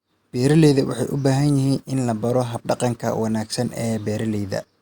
Beeraleydu waxay u baahan yihiin in la baro hab-dhaqanka wanaagsan ee beeralayda.